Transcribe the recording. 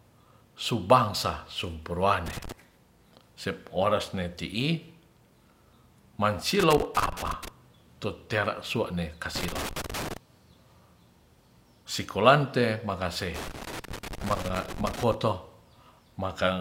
subangsa suporuwane sep ores ni ti'i mansilau apah tu te'ra sua'ne kasilow sikolan te makase ma makoto